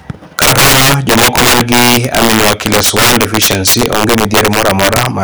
kata kamano jomoko mangi aminoacylase 1 deficiency onge mithiero mora mora mar